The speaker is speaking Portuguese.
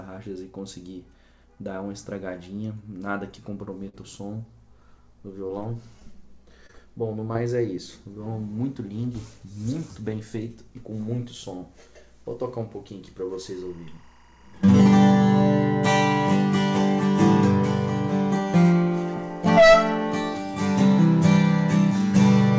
tarraxas e consegui dar uma estragadinha, nada que comprometa o som do violão. Bom, no mais é isso. O violão é muito lindo, muito bem feito e com muito som. Vou tocar um pouquinho aqui para vocês ouvirem.